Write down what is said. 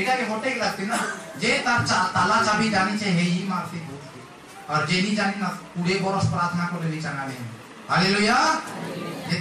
कीड़ा के मोटे लगती ना जे तार चा, ताला चाबी जानी चाहिए ही मारसी भूत की और जे नहीं जानी ना पूरे बरस प्रार्थना को लेली चंगा नहीं हालेलुया जे